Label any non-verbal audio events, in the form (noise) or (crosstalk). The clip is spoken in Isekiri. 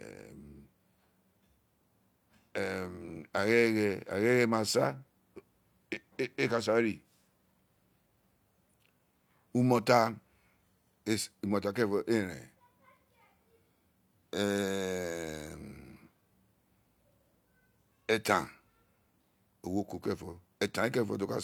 agere gere agiregere ma saa ee ka sa re umota umota kerenfo o kpe re (hesitation) etan o wi oko kerenfo etan we kerenfo di o ka